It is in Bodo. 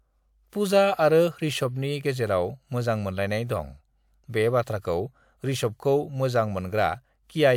"पूजा आरो ऋषभनि गेजेराव मोजां मोनलायनाय दं, बे बाथ्राखौ ऋषभखौ मोजां मोनग्रा कियाया